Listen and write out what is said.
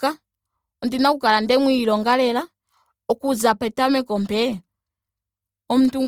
ondina oku kala ndmu ilonga lela okuza petameko mpee. Omuntu